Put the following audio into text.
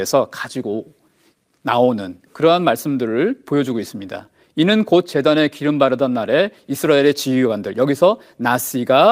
위해서 가지고 나오는 그러한 말씀들을 보여주고 있습니다. 이는 곧 제단에 기름 바르던 날에 이스라엘의 지휘관들 여기서 나스가